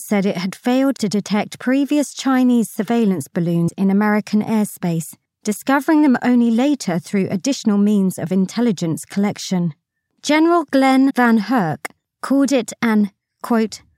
said it had failed to detect previous Chinese surveillance balloons in American airspace discovering them only later through additional means of intelligence collection. General Glenn Van Herk called it an, quote,